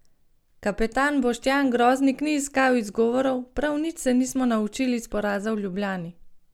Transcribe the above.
Kapetan Boštjan Groznik ni iskal izgovorov: "Prav nič se nismo naučili iz poraza v Ljubljani.